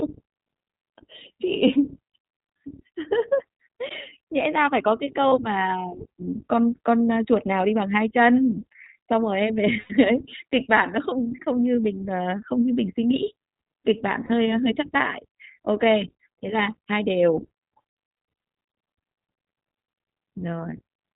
Chị nhẽ ra phải có cái câu mà con con ờ, chuột nào đi bằng hai chân. Xong rồi em ấy, kịch bản nó không không như mình ờ, không như mình suy nghĩ. Kịch bản hơi ờ, hơi thất bại. Ok, thế là hai đều. Rồi,